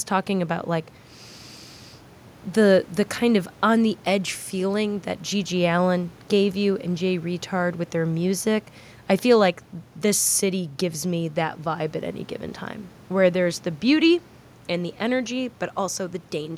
talking about like the the kind of on the edge feeling that GG Allin gave you and Jay Reatard with their music, I feel like this city gives me that vibe at any given time. Where there's the beauty and the energy, but also the danger